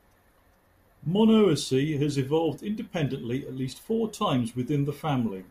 Monoecy has evolved independently at least four times within the family.